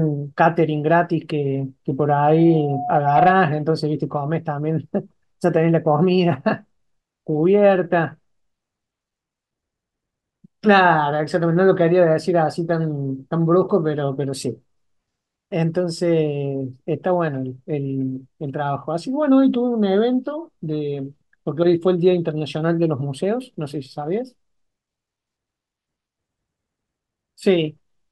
catering gratis que, que por ahí agarras, entonces, viste, comes también, ya tenés la comida cubierta. Claro, exactamente, no lo quería decir así tan, tan brusco, pero, pero sí. Entonces, está bueno el, el, el trabajo. Así que bueno, hoy tuve un evento de, porque hoy fue el Día Internacional de los Museos, no sé si sabías. Sí,